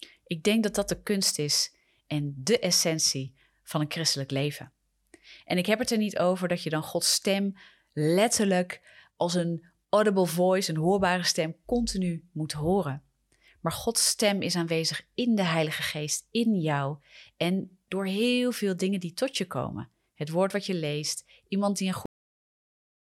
Ik denk dat dat de kunst is en de essentie van een christelijk leven. En ik heb het er niet over dat je dan Gods stem letterlijk als een audible voice, een hoorbare stem, continu moet horen. Maar Gods stem is aanwezig in de Heilige Geest, in jou en door heel veel dingen die tot je komen. Het woord wat je leest, iemand die een goed